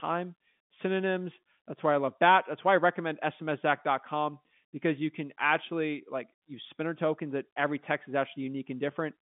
time, synonyms, that's why I love that. That's why I recommend smszach.com because you can actually like use spinner tokens that every text is actually unique and different.